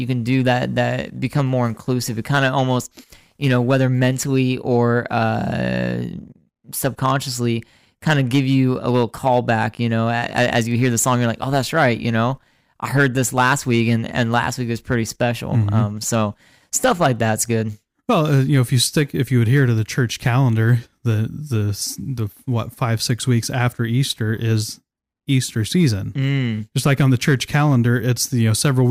can do that that become more inclusive. It kind of almost, you know, whether mentally or uh, subconsciously, kind of give you a little callback. You know, as, as you hear the song, you're like, oh, that's right. You know, I heard this last week, and and last week was pretty special. Mm-hmm. Um, so stuff like that's good. Well, uh, you know, if you stick, if you adhere to the church calendar, the the the what five six weeks after Easter is Easter season. Mm. Just like on the church calendar, it's the, you know several